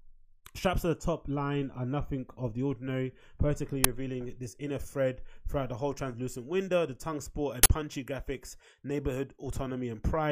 Straps at the top line are nothing of the ordinary, poetically revealing this inner thread throughout the whole translucent window. The tongue sport a punchy graphics, neighborhood autonomy and pride,